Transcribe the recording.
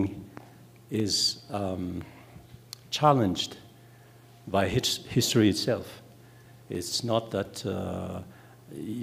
is um, challenged by his, history itself. It's not that, uh, you